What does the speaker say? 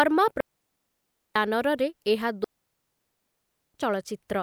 ଧର୍ମା ବ୍ୟାନରରେ ଏହା ଚଳଚ୍ଚିତ୍ର ।